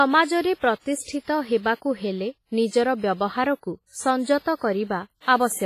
ସମାଜରେ ପ୍ରତିଷ୍ଠିତ ହେବାକୁ ହେଲେ, ନିଜର ବ୍ୟବହାରକୁ ସଂଯତ କରିବା ଆବଶ୍ୟକ